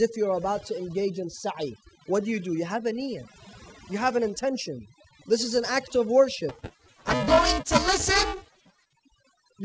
if you're about to engage in sa'i. What do you do? You have a niyyah, you have an intention. This is an act of worship. I'm going to listen